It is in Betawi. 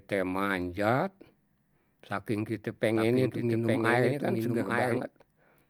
Kite manjat, saking kite pengennye tu minum airnye kan seger banget.